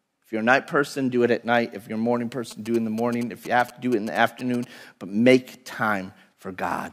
If you're a night person, do it at night. If you're a morning person, do it in the morning. If you have to do it in the afternoon, but make time for God.